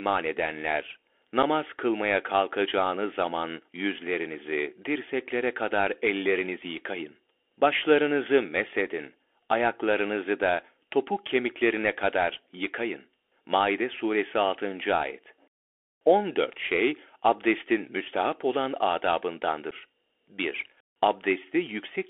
iman edenler, namaz kılmaya kalkacağınız zaman yüzlerinizi dirseklere kadar ellerinizi yıkayın. Başlarınızı mesedin, ayaklarınızı da topuk kemiklerine kadar yıkayın. Maide suresi 6. ayet. 14 şey abdestin müstahap olan adabındandır. 1- abdesti yüksekçe